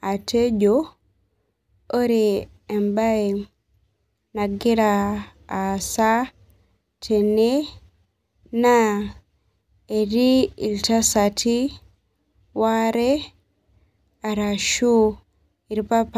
atejo ore embae nagira aasa tene naa etii iltasati waare arashu